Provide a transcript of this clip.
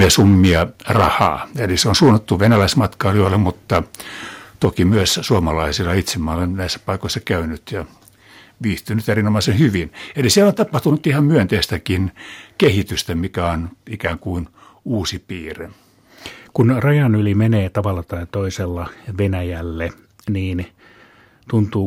summia rahaa. Eli se on suunnattu venäläismatkailijoille, mutta toki myös suomalaisilla. Itse mä olen näissä paikoissa käynyt ja viihtynyt erinomaisen hyvin. Eli siellä on tapahtunut ihan myönteistäkin kehitystä, mikä on ikään kuin uusi piirre. Kun rajan yli menee tavalla tai toisella Venäjälle, niin tuntuu